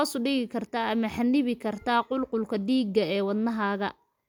hoos u dhigi kartaa ama xannibi kartaa qulqulka dhiigga ee wadnahaaga.